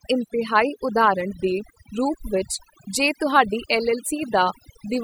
ਇੰਤਹਾਈ ਉਦਾਹਰਣ ਦੇ ਰੂਪ ਵਿੱਚ, ਜੇ ਤੁਹਾਡੀ ਐੱਲ.ਐੱਲ.ਸੀ ਦਾ